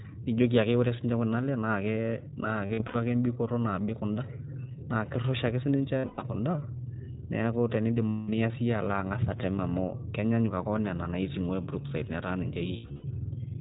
ejoki ake ore sininche Kuna ale naa kepuo ake ebikoto naabik kuda naa kirrusha ake sininche enaa kuda neaku tenidimayu Niya siyie alo ang'as atem amu kenyanyuk ake onena naitunguari brookside metaa ninche iyie iyieu.